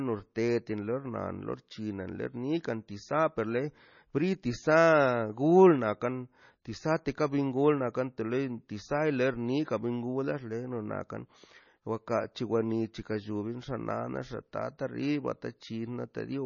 norten nar wa china nikan tisa priti sa gulna kan tisa kun gona gola kante loi tisa ler nikan ben gol axt leno gakan kat chiwa ni chiwa lluni xandalə xtata li watl da chinna tario